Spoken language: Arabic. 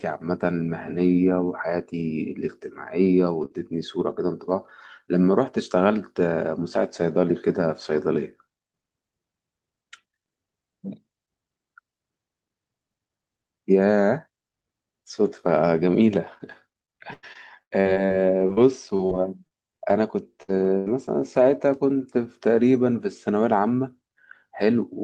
عامه المهنيه وحياتي الاجتماعيه وادتني صوره كده انطباع لما رحت اشتغلت آه، مساعد صيدلي كده في صيدليه ياه صدفه جميله آه بص هو انا كنت آه، مثلا ساعتها كنت في تقريبا في الثانويه العامه حلو